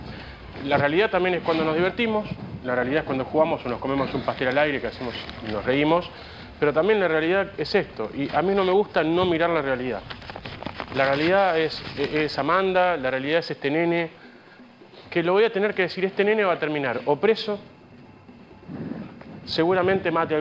La realidad también es cuando nos divertimos, la realidad es cuando jugamos o nos comemos un pastel al aire que hacemos y nos reímos, pero también la realidad es esto, y a mí no me gusta no mirar la realidad. La realidad es, Amanda, la realidad es este nene, que lo voy a tener que decir, este nene va a terminar o preso, seguramente mate a